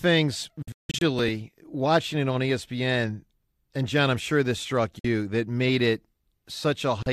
things visually watching it on ESPN, and John, I'm sure this struck you, that made it such a